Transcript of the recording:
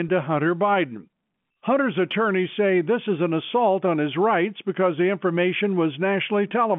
into Hunter Biden. Hunter's attorneys say this is an assault on his rights because the information was nationally